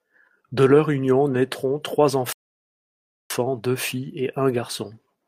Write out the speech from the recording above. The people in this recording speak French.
De leur union naîtront trois enfants, deux filles et un garçon.